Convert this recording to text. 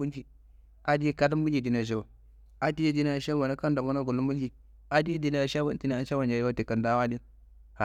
nji, adiyi ngadumbu nji dina ašemman, adiyi dina ašemma wala kan do mana gullumbu nji. Adiyi dina ašemma dina ašemma nja, wote kintawu adi,